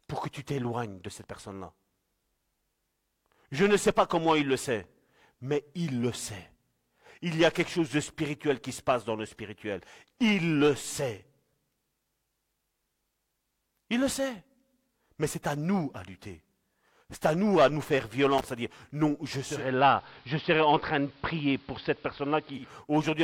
pour que tu t'éloignes de cette personne-là. Je ne sais pas comment il le sait, mais il le sait. Il y a quelque chose de spirituel qui se passe dans le spirituel. Il le sait. Il le sait. Mais c'est à nous à lutter. C'est à nous à nous faire violence, à dire non, je serai là, je serai en train de prier pour cette personne-là qui aujourd'hui